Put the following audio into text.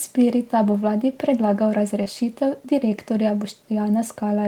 Spirita bo vladi predlagal razrešitev direktorja Boštjana Skalarja.